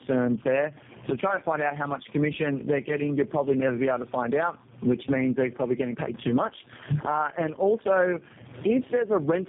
concerns there. So, try and find out how much commission they're getting. You'll probably never be able to find out which means they're probably getting paid too much. Uh, and also, if there's a rental